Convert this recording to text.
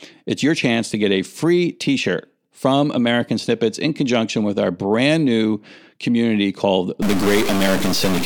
It's your chance to get a free t shirt from American Snippets in conjunction with our brand new community called the Great American Syndicate.